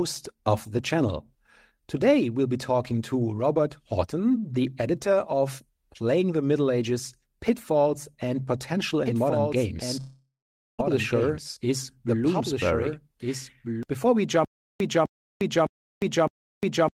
host of the channel. Today, we'll be talking to Robert Houghton, the editor of Playing the Middle Ages Pitfalls and Potential in Modern Games. publisher is Bloomsbury. Before we jump